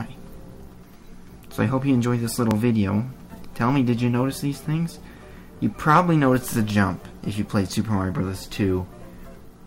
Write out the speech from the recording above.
So I hope you enjoyed this little video. Tell me, did you notice these things? You probably noticed the jump if you played Super Mario Bros. 2